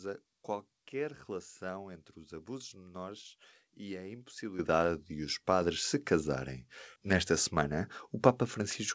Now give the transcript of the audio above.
qualquer relação entre os abusos menores e a impossibilidade de os padres se casarem. Nesta semana, o Papa Francisco